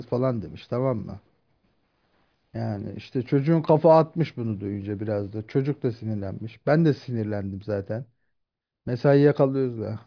falan demiş tamam mı? Yani işte çocuğun kafa atmış bunu duyunca biraz da. Çocuk da sinirlenmiş. Ben de sinirlendim zaten. Mesaiye kalıyoruz da.